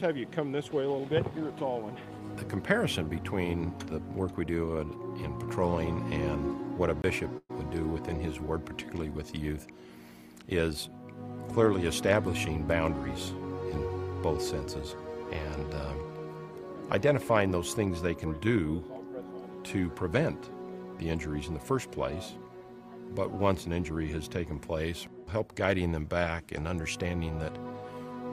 have you come this way a little bit. You're a tall one. The comparison between the work we do in, in patrolling and what a bishop would do within his ward, particularly with the youth, is clearly establishing boundaries both senses, and um, identifying those things they can do to prevent the injuries in the first place. But once an injury has taken place, help guiding them back and understanding that uh,